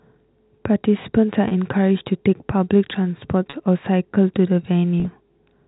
participants are encouraged to take public transport or cycle to the venue